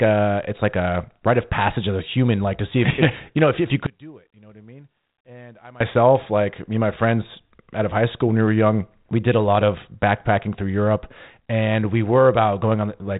a it's like a rite of passage as a human like to see if, if you know if, if you could do it you know what i mean and i myself like me and my friends out of high school when we were young we did a lot of backpacking through europe and we were about going on like